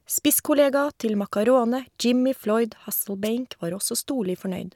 Spisskollega til Maccarone, Jimmy Floyd Hasselbaink var også storlig fornøyd.